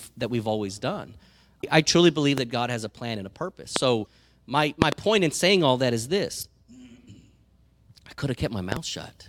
that we've always done. I truly believe that God has a plan and a purpose. So my my point in saying all that is this. I could have kept my mouth shut